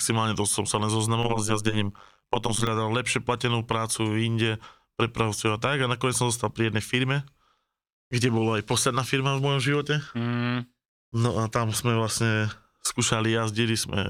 maximálne, to som sa len zoznamoval s jazdením. Potom som hľadal lepšie platenú prácu v Inde, prepravu a tak. A nakoniec som zostal pri jednej firme, kde bola aj posledná firma v mojom živote. Mm. No a tam sme vlastne skúšali, jazdili sme